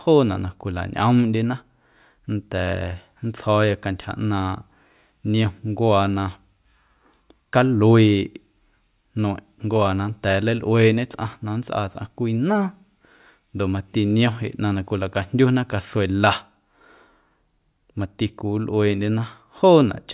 joonaꞌ na cwilañꞌoomꞌndyena nnda̱a̱ nntjo̱o̱ya cantyja ꞌnaaⁿꞌ niom ncuaa na calueeꞌ nmeiⁿꞌ ncuaa na nnda̱a̱ nleilꞌueeꞌñe tsꞌaⁿ na nntsꞌaa tsꞌaⁿ cwii naaⁿ ndoꞌ mati niom jeꞌ ꞌnaⁿ na cwilacajndyuna casuela mati cwiwilꞌueeꞌndyena joonaꞌ